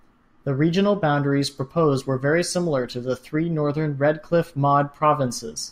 The regional boundaries proposed were very similar to the three northern Redcliffe-Maud provinces.